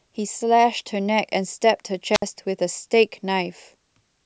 he slashed her neck and stabbed her chest with a steak knife